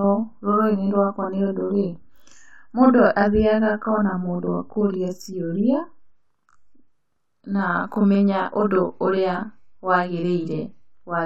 rũrĩrĩ-inĩ rwakwa nĩ ũndũ rĩ, mũndũ athiaga akona mũndũ wa kũũria ciũria na kũmenya ũndũ ũrĩa wagĩrĩire